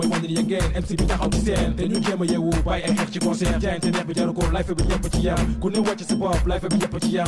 mooy wane ni yëngeen MC bi taxaw ci seen te ñu jéem a yeewu bàyyi ay xeex ci concert jaayante neex bi jaru ko life bi ñëpp ci yam ku ne wàcc sa bopp life bi ñëpp ci yam